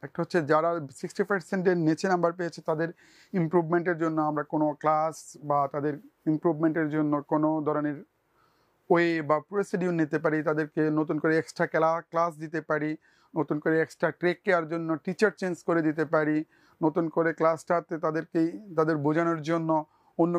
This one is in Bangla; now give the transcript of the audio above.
একটা হচ্ছে যারা সিক্সটি পার্সেন্টের নিচে নাম্বার পেয়েছে তাদের ইম্প্রুভমেন্টের জন্য আমরা কোনো ক্লাস বা তাদের ইম্প্রুভমেন্টের জন্য কোনো ধরনের ওয়ে বা প্রসিডিউর নিতে পারি তাদেরকে নতুন করে এক্সট্রা ক্লা ক্লাস দিতে পারি নতুন করে এক্সট্রা ট্রেক কেয়ার জন্য টিচার চেঞ্জ করে দিতে পারি নতুন করে ক্লাসটাতে তাদেরকেই তাদের বোঝানোর জন্য অন্য